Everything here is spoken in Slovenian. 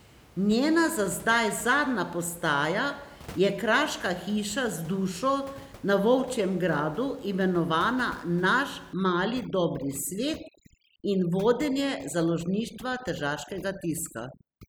Njena za zdaj zadnja postaja je kraška hiša z dušo na Volčjem Gradu, imenovana Naš mali dobri svet, in vodenje Založništva tržaškega tiska.